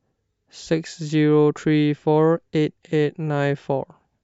six zero three four eight eight nine four